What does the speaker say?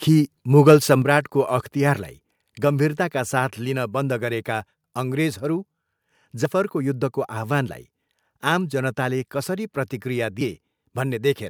मुगल सम्राटको अख्तियारलाई गम्भीरताका साथ लिन बन्द गरेका अङ्ग्रेजहरू जफरको युद्धको आह्वानलाई आम जनताले कसरी प्रतिक्रिया दिए भन्ने देखेर